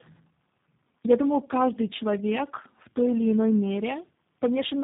я думаю, каждый человек в той или иной мере помешан на